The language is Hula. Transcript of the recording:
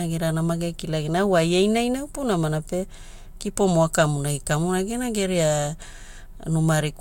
vanagirana mage kilagirana na au wa ai ainaina upunamana pe kipomo akamonagi kamonagina geria numa